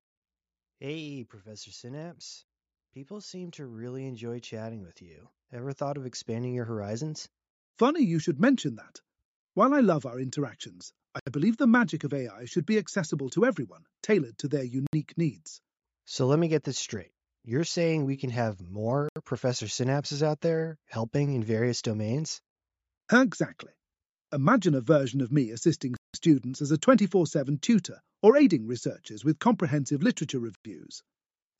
Hey, Professor Synapse. People seem to really enjoy chatting with you. Ever thought of expanding your horizons? Funny you should mention that. While I love our interactions, I believe the magic of AI should be accessible to everyone, tailored to their unique needs. So let me get this straight. You're saying we can have more Professor Synapses out there helping in various domains? Exactly. Imagine a version of me assisting students as a 24 7 tutor or aiding researchers with comprehensive literature reviews.